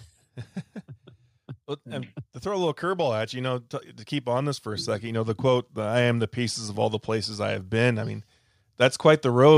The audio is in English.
well, to throw a little curveball at you, you know, to, to, keep on this for a second, you know, the quote, the, I am the pieces of all the places I have been. I mean, that's quite the road.